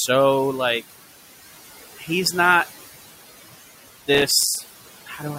so like he's not this how do I